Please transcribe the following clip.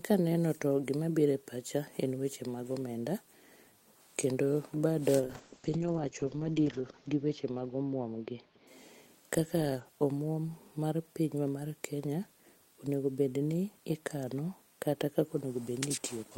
kaneno to gima biro e pacha en weche mag omenda ,kendo bad piny owacho ma deal gi weche mag omuom gi. Kakak omuom mar pinywa mar Kenya onego obed ni ikano kata kaka onego obed ni itiyo